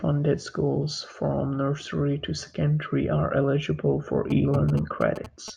schools from nursery to secondary are eligible for eLearning Credits.